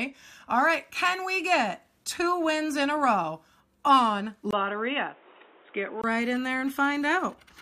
All right, can we get two wins in a row on Loteria? Let's get right in there and find out.